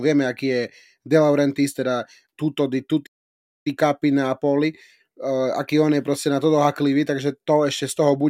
vieme, aký je De Laurentiis, teda tuto, tuti Capina a Poli, uh, eh, aký on je proste na to haklivý, takže to ešte z toho